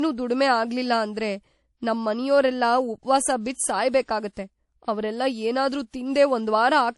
ಏನೂ ದುಡ್ಮೆ ಆಗ್ಲಿಲ್ಲ ಅಂದ್ರೆ ನಮ್ಮನೆಯೋರೆಲ್ಲ ಉಪ್ವಾಸ ಬಿದ್ದ್‌ ಸಾಯ್ಬೇಕಾಗತ್ತೆ, ಅವ್ರೆಲ್ಲ ಏನಾದ್ರೂ ತಿಂದೇ ಒಂದ್ವಾರ